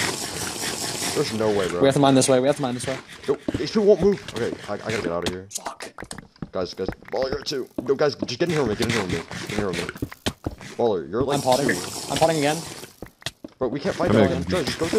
There's no way, bro. We have to mine this way. We have to mine this way. Yo, H2 won't move. Okay, I, I gotta get out of here. Fuck. Guys, guys. Baller, you're two. Yo, guys, just get in here with me. Get in here with me. Get in here with me. Baller, you're like. I'm potting. Two. I'm potting again. But we can't fight come that. Here, come Go to the